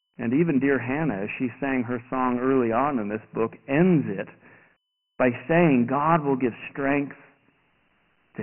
And even dear Hannah, as she sang her song early on in this book, ends it by saying, God will give strength to